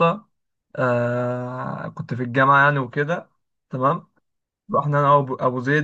اسطى آه، كنت في الجامعه يعني وكده تمام رحنا انا وابو أبو زيد